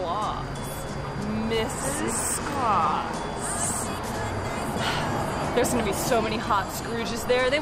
Claus. Mrs. Claus. There's gonna be so many hot Scrooges there, they